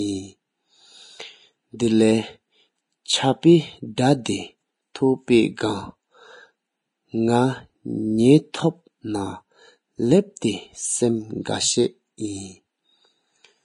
དད་ལེ་ཅོ་སློ་དྷ་དེ་ཐོ་དཔེ་གང་ནག་ལོ་ཉེ་ཐོ་ཕྱི་བབ་བཙན་དེ་སམ་དཀར་ཤིང།